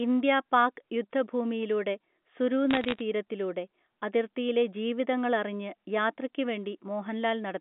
India Pak യുദ്ധ ഭൂമിയിലൂടെ സുരൂനദീ തീരത്തിലൂടെ അതിർത്തിയിലെ ജീവിതങ്ങളറിഞ്ഞ് യാത്രക്കുവേണ്ടി മോഹൻലാൽ